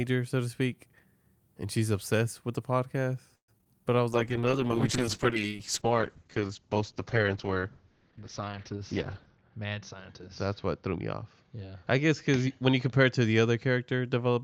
so to speak and she's obsessed with the podcast. But I was like, in other movie, Which she is- was pretty smart because both the parents were. The scientists. Yeah. Mad scientists. So that's what threw me off. yeah. I guess because when you compare it to the other character development